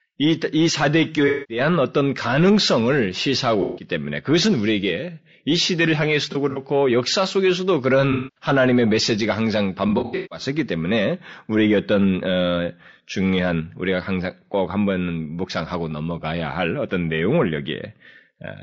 이, 이 사대교에 대한 어떤 가능성을 시사하고 때문에 그것은 우리에게 이 시대를 향해서도 그렇고 역사 속에서도 그런 하나님의 메시지가 항상 반복되어 왔었기 때문에 우리에게 어떤 어, 중요한 우리가 항상 꼭 한번 묵상하고 넘어가야 할 어떤 내용을 여기에 어,